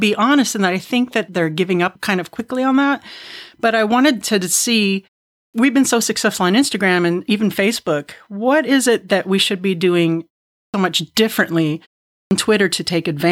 be honest in that I think that they're giving up kind of quickly on that. But I wanted to, see we've been so successful on Instagram and even Facebook, what is it that we should be doing much differently Twitter to take